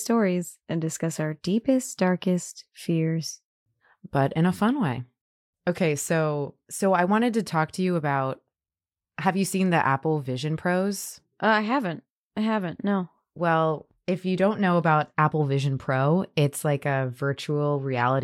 stories and discuss our deepest, darkest fears, but in a fun way. Okay, so so I wanted to talk to you about have you seen the Apple Vision Pros? Uh, I haven't. I haven't. No. Well, if you don't know about Apple Vision Pro, it's like a virtual reality